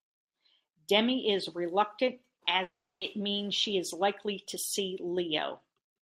Demi is reluctant, as it means she is likely to see Leo.